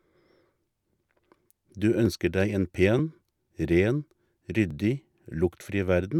Du ønsker deg en pen, ren, ryddig, luktfri verden